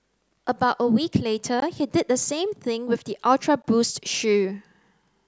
about a week later he did the same thing with the Ultra Boost shoe